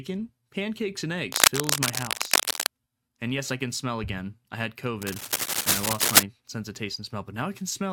bacon, pancakes, and eggs fills my house. And yes, I can smell again. I had COVID and I lost my sense of taste and smell, but now I can smell